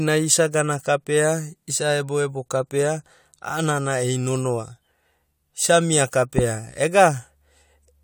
isa ava kapea isa mia kapea,